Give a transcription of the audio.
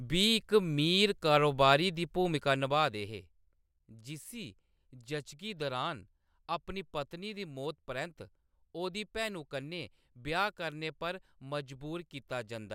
बी इक मीर कारोबारी दी भूमिका नभा दे हे, जिस्सी जच्चगी दुरान अपनी पत्नी दी मौती परैंत्त ओह्‌‌‌दी भैनु कन्नै ब्याह्‌‌ करने पर मजबूर कीता जंदा